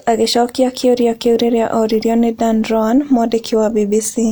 agĩcokia kĩũria kĩu rĩrĩa oririo nĩ Dan Roan, mwandĩki wa BBC.